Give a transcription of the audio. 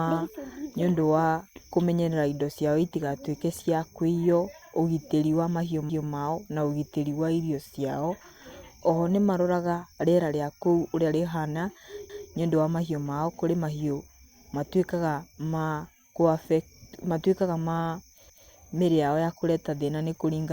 nĩũndũ wakũmeyerera indo ciao itigatuĩke ciakũiywo ũgitĩri wa mahiũ mao na gitĩri wa irio ciao. Oho nĩmaroraga rĩera rĩa kũu ũrĩa rĩhana nĩũndũ wamahiũ mao kũrĩ mahiũ matuĩkaga ma kũ afectwo, matuĩkaga ma mĩĩrĩ yao kũreta thĩna kũringana